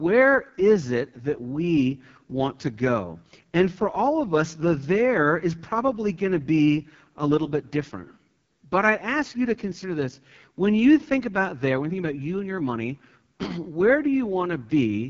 where is it that we want to go. And for all of us, the there is probably going to be a little bit different. But I'd ask you to consider this. When you think about there, when you think about you and your money, where do you want to be